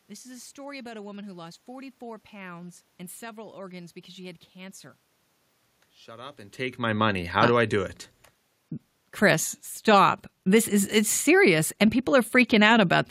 This is a story about a woman who lost 44 pounds and several organs because she had cancer shut up and take my money. How uh, do I do it? Chris, stop. This is it's serious and people are freaking out about